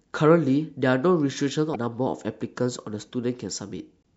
currently there are no restrictions on number of applications on A student can submit